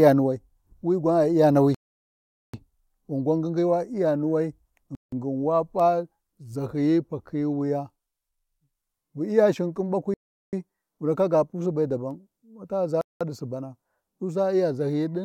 iya niwai wi gwan ai iya nawi wangwan ngingi wa Iya ni wai ghingin wa P’a ʒahyiyi, pakhiwuya bu iya Shinƙin ɓakwi wu ndaka P’usibe daban, dusa ʒa ɗi Subana, ɗusa iya ʒahyin ɗin